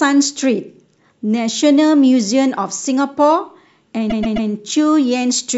San Street National Museum of Singapore and Chu Yen